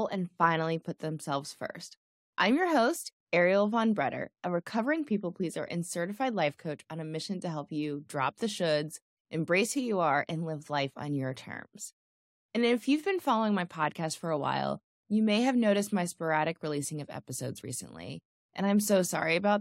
and finally put themselves first. I'm your host, Ariel Von Bretter, a recovering people pleaser and certified life coach on a mission to help you drop the shoulds, embrace who you are, and live life on your terms. And if you've been following my podcast for a while, you may have noticed my sporadic releasing of episodes recently. And I'm so sorry about